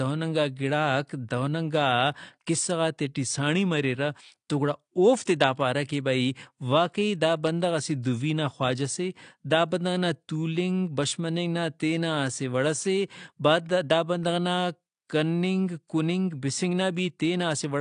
دہننگا گڑاک دہننگا قصہ غاتے ٹی ساڑی مریرہ تو گڑا اوفتے دا پارہ کہ بھئی واقعی دا بندغ اسہ دوی نا خواجہ سے دا بندغ نا تولنگ بش مننگ نا تینا اسہ وڑ سے با دا بندغ نا کننگ کُننگ بسنگ نا بھی تینا اسہ